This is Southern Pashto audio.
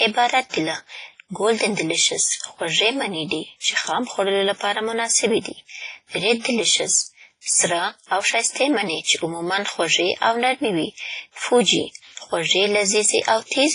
عبارت دي له: ګلډن ډیلیشس: خوږې مڼې دی چې خام خوړلو لپاره مناسبې دي. ریډ ډیلیشس: سره او ښایسته مڼې چې عموماً خوږې او نرمې وي، فوجي: خوږې، لذیذې او تیزې